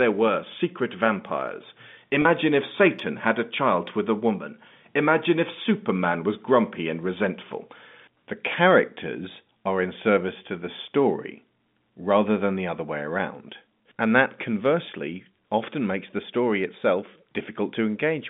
there were secret vampires. Imagine if Satan had a child with a woman. Imagine if Superman was grumpy and resentful. The characters are in service to the story rather than the other way around. And that, conversely, often makes the story itself difficult to engage